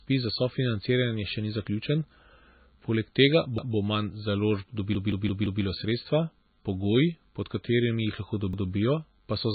razpis za sofinanciranje še ni zaključen, poleg tega bo manj založb dobilo sredstva, pogoji, pod katerimi jih lahko dobijo, pa so